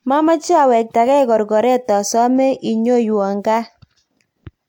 mameche awektegei korkoret asome inyowon kat